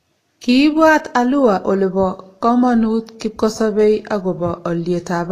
Kiibwat alua Ole bo komonut kipkosobei akobo olyetab